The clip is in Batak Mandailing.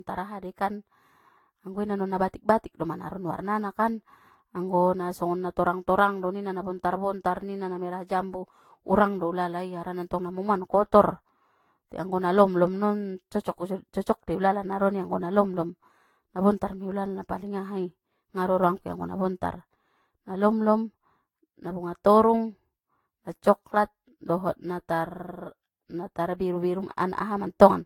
tar aha dei kan anggo inda non na batik-batik doma naron warna na kan anggo na songon na torang-torang do ninna na bontar bontar ninna na merah jambu urang do ulala i harana ntong na momoan kotor te anggo na lomlom non cocok mu- cocok dei ulala naron i anggo na lomlom na bontar mei ulala na paling aha i ngaro roangku i anggo na bontar nalolom na bunga torung na coklat dohot na tar na tar biru biru an aha mantongan.